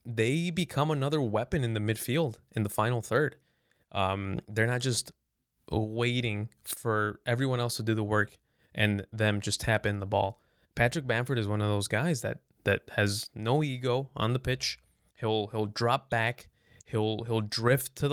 they become another weapon in the midfield in the final third. Um, they're not just waiting for everyone else to do the work and them just tap in the ball. Patrick Bamford is one of those guys that that has no ego on the pitch. He'll he'll drop back, he'll he'll drift to the